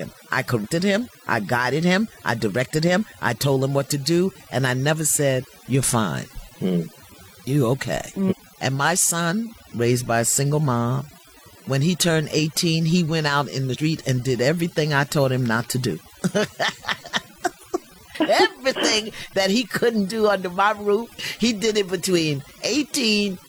him. I corrected him. I guided him. I directed him. I told him what to do. And I never said, You're fine. Mm. You okay. Mm. And my son, raised by a single mom, when he turned 18, he went out in the street and did everything I told him not to do. Everything that he couldn't do under my roof, he did it between 18